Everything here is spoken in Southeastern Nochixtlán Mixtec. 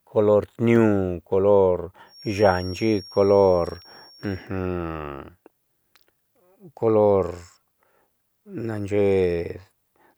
color niuun color ya'anyi color color naaxeé